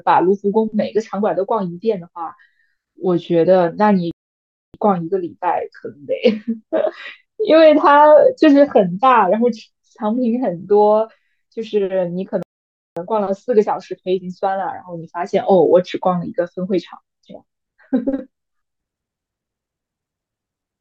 把卢浮宫每个场馆都逛一遍的话，我觉得那你逛一个礼拜可能得。因为它就是很大，然后产品很多，就是你可能逛了四个小时，腿已经酸了，然后你发现哦，我只逛了一个分会场，这样，